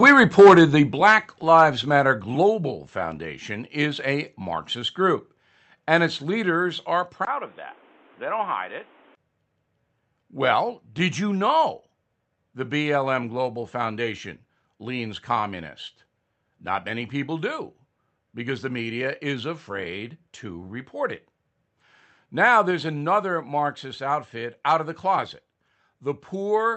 we reported, the Black Lives Matter Global Foundation is a Marxist group, and its leaders are proud of that. They don't hide it. Well, did you know the BLM Global Foundation leans communist? Not many people do, because the media is afraid to report it. Now there's another Marxist outfit out of the closet the Poor